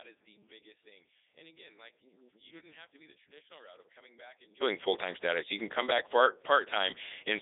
is the biggest thing. And again, like, you didn't have to be the traditional route of coming back and doing full time status. You can come back part time and